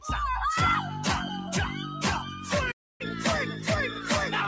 out.